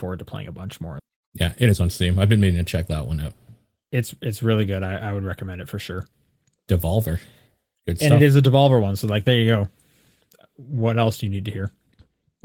forward to playing a bunch more of Yeah, it is on Steam. I've been meaning to check that one out. It's it's really good. I, I would recommend it for sure. Devolver. Good stuff. And it is a Devolver one. So like there you go. What else do you need to hear?